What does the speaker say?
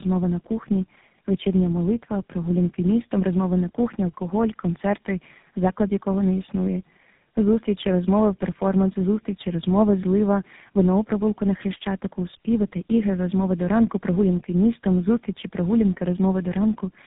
розмова на кухні, вечірня молитва, прогулянки містом, розмови на кухні, алкоголь, концерти, заклад якого не існує, зустрічі, розмови, перформанс, зустрічі, розмови, злива, вино у провулку на хрещатику, співи та ігри, розмови до ранку, прогулянки містом, зустрічі, прогулянки, розмови до ранку.